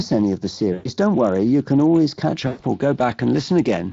any of the series, don't worry, you can always catch or go back and listen again